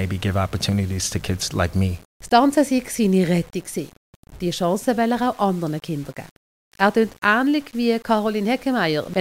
maybe give opportunities to kids like me. Das Tanzen war seine Rettung. Die Chance will er auch anderen Kindern geben. Er tönt ähnlich wie Caroline Heckemeyer, wenn